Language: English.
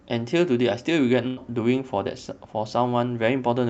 and till today I still regret not doing for this for someone very important